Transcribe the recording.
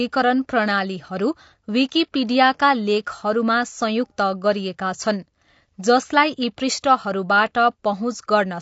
वर्गीकरण प्रणालीहरू विकिपिडियाका लेखहरूमा संयुक्त गरिएका छन्, जसलाई यी पृष्ठहरूबाट पहुँच गर्न